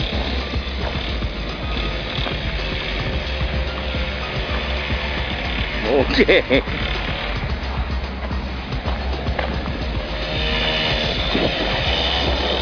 Yeah.